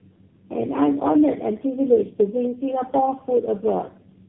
and I'm honoured and privileged to bring Singapore food abroad